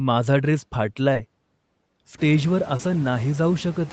माझा ड्रेस फाटलाय. स्टेजवर असा नाही जाऊ शकत